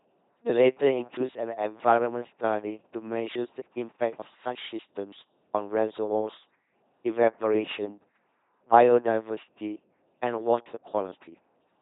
the latter includes an environmental study to measure the impact of such systems on reservoirs evaporation biodiversity and water quality